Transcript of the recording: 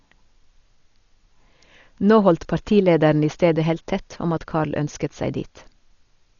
- Nå holdt partilederen i stedet helt tett om at Carl ønsket seg dit.